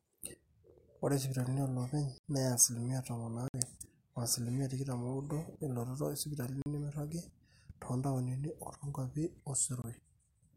ore sipitalini ooloopeny neya asilimia tomon aare o asilimia tikitam ooudo elototo esipitali nemeiragi too ntaoni o too nkwapi ooseroi